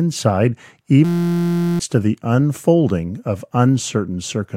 inside, even midst of the unfolding of uncertain